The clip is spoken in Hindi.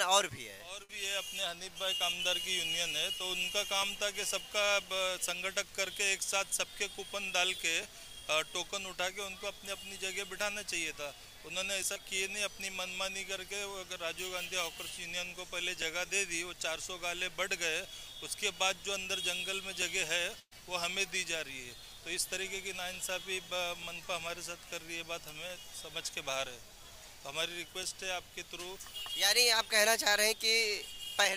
और भी है और भी है अपने हनीफ भाई कामदार की यूनियन है तो उनका काम था कि सबका संगठक करके एक साथ सबके कूपन डाल के टोकन उठा के उनको अपनी अपनी जगह बिठाना चाहिए था उन्होंने ऐसा किए नहीं अपनी मनमानी करके राजीव गांधी हॉकर्स यूनियन को पहले जगह दे दी वो 400 गाले बढ़ गए उसके बाद जो अंदर जंगल में जगह है वो हमें दी जा रही है तो इस तरीके की नाइंसाफ़ी मनपा हमारे साथ कर रही है बात हमें समझ के बाहर है तो हमारी रिक्वेस्ट है आपके थ्रू यानी आप कहना चाह रहे हैं कि पहले